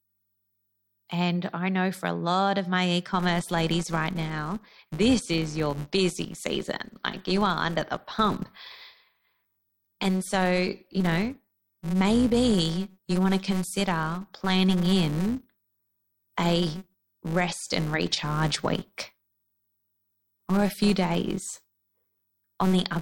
And I know for a lot of my e commerce ladies right now, this is your busy season. Like you are under the pump. And so, you know, maybe you want to consider planning in a rest and recharge week or a few days on the other